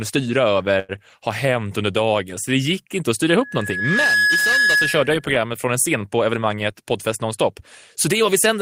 styra över har hänt under dagen, så det gick inte att styra ihop någonting. Men i söndag så körde jag ju programmet från en scen på evenemanget Podfest Nonstop. Så det är vad vi sänder